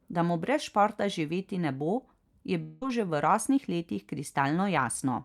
Da mu brez športa živeti ne bo, je že v rosnih letih kristalno jasno.